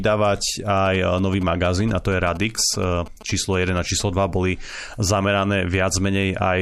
vydávať aj e, nový magazín a to je Radix. E, číslo 1 a číslo 2 boli zamerané viac menej aj